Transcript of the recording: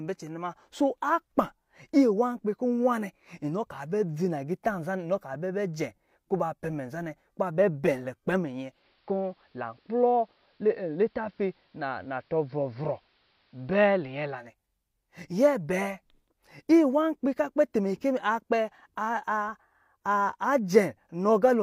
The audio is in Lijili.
bɛ cɛnɛ ma. Soo, akpa iwā nkpi kɔ̄ wā nɛ, inɔ ka bɛ dzi nagiitā nzanɛ, inɔ ka bɛ vɛ jɛ kɔ̄ ba pɛ mɛ nzanɛ, kuba bɛ bɛm lukpɛ minya kɔ̄ lan kplɔɔ li e litafi na- natɔ vrovro bɛ linyɛ la nɛ. Nyɛ bɛɛ, iwā nkpi ka kpɛ tɛmɛkɛ akpɛ a a a a jɛm nɔ agalo